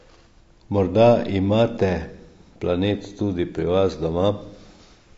Morda imate Planet tudi pri vas doma?